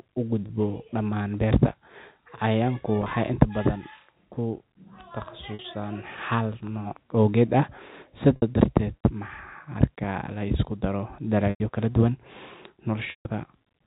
u gudbo dhammaan beerta. Cayaanku waxay inta badan ku takhasusaan hal nooc oo geed ah, sidaa darteed marka la isku daro dalagyo kala duwan, noloshooda